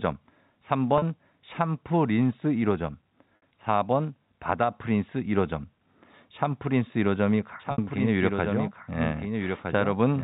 3번 샴푸 린스 1호점, 4번 바다 프린스 1호점, 샴푸린스 1호점이 굉장히 유력하죠. 예. 자, 여러분